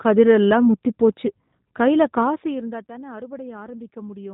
கதிரெல்லாம் முத்திப் போச்சு, கைல காசு இருந்தா தானே அறுவடைய ஆரம்பிக்க முடியும்.